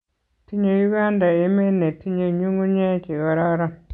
Tinyei Uganda emee ne tinye nyung'unye che kororon.